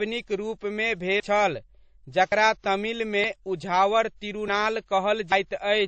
पाबनिक रूपमे भेल छल जकरा तमिलमे उझावर तिरुनाल कहल जाइत